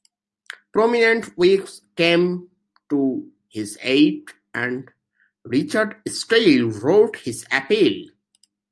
Prominent Whigs came to his aid, and Richard Steele wrote his appeal.